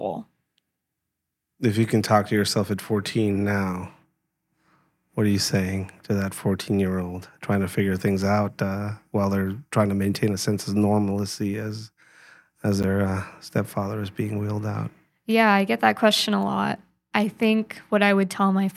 If you can talk to yourself at 14 now, what are you saying to that 14 year old trying to figure things out uh, while they're trying to maintain a sense of normalcy as as their uh, stepfather is being wheeled out? Yeah, I get that question a lot. I think what I would tell my